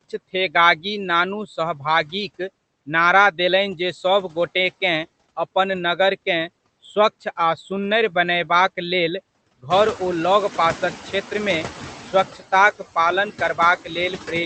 'स्वच्छथेगागी नानू सहभागी'क नारा देलनि जे सभ गोटेकेँ अपन नगरकेँ स्वच्छ आ सुन्नरि बनयबाक लेल घर ओ लगपासक क्षेत्रमे स्वच्छताक पालन करबाक लेल